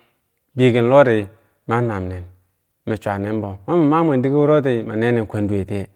begen loh ri man namnen, min swanenbo mam mabwen dike woroti manene kwanduweh tiye,